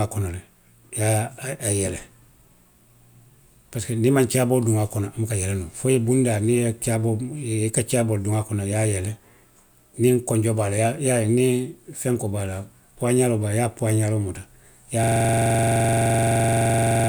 a kono le, i ye a yele. Parisiko niw i maw caaboo duw a kono, a buka yele noo. Fo i ye bundaa, fo i ye caaboo duw a kono i ye a yele. Niw konjoo be a la i ye a yele, niw fenkoo be a la, puwaaxaaroo be a la, i ye a puwaaxaaroo muta, i ye a toromonda, iye a laandi